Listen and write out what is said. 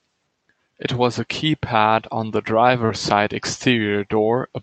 It was a keypad on the driver-side exterior door